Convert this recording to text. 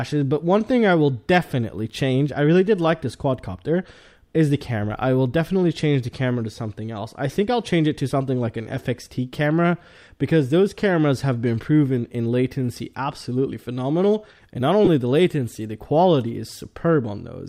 crashes. But one thing I will definitely change, I really did like this quadcopter, is the camera. I will definitely change the camera to something else. I think I'll change it to something like an FXT camera because those cameras have been proven in latency absolutely phenomenal. And not only the latency, the quality is superb on those.